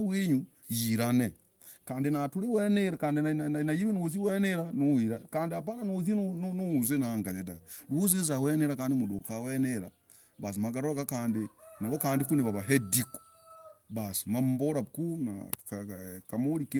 winyu yirane. kande naive nuzia wenira nawirane. kande apana nuzia nawirane nangaye dave. Nuziza wenira kande muduke wenira basi magavora kande navo kande kunavave idiku basi mamumbora ku kamori